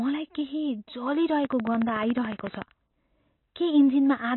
मलाई केही जलिरहेको गन्ध आइरहेको छ। के इन्जिनमा